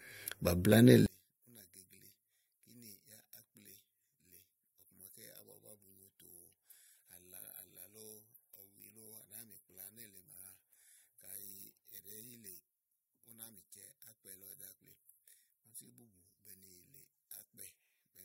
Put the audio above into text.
ba bla nélèe ú nà gegle kíni yá ákple lèe ɔkuma ké áwa búá bu no zóoo, ala lóó, ɔwi lóó ànàáa nì kpla nélèe màa kayi è ɖèé yìlè ú náá mí cɛ ákpɛ lɔ dò ákple nélèe, úni sú ìbùbù úni sú íbùbù be ni yìlè akpɛ, be